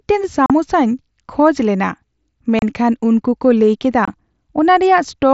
ᱢᱤᱫᱴᱟᱝ ᱥᱟᱢᱳᱥᱟ ᱤᱧ ᱠᱷᱚᱡ ᱞᱮᱱᱟ ᱢᱮᱱᱠᱷᱟᱱ ᱩᱱᱠᱩ ᱠᱚ ᱞᱟᱹᱭ ᱠᱮᱫᱟ ᱚᱱᱟ ᱨᱮᱭᱟᱜ ᱥᱴᱚᱠ